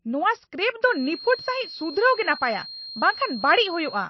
ᱱᱚᱶᱟ ᱥᱠᱨᱮᱯ ᱫᱚ ᱱᱤᱯᱷᱩᱴ ᱥᱟᱹᱦᱤᱡ ᱥᱩᱫᱷᱨᱟᱹᱣ ᱜᱮ ᱱᱟᱯᱟᱭᱟ, ᱵᱟᱝ ᱠᱷᱟᱱ ᱵᱟᱹᱲᱤᱡ ᱦᱳᱭᱳᱜᱼᱟ